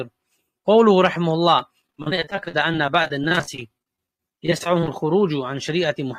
قوله رحمه الله من اعتقد أن بعض الناس يسعه الخروج عن شريعة